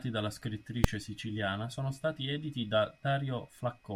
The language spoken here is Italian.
dalla scrittrice siciliana sono stati editi da Dario Flaccovio